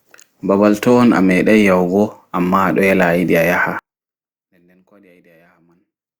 Baɓal toi on ameɗai yahugo amma aɗo yela ayiɗi ayaha nɗen nɗen kowaɗi ayiɗi ayaha man